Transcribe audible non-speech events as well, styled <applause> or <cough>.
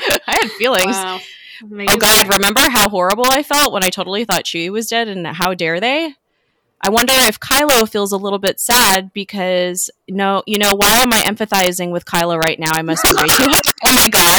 I had feelings. Wow. Oh God, remember how horrible I felt when I totally thought Chewie was dead and how dare they? I wonder if Kylo feels a little bit sad because no, you know, why am I empathizing with Kylo right now? I must be way too hot. <laughs> Oh my God